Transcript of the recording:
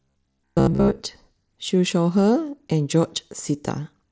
Lambert Siew Shaw Her and George Sita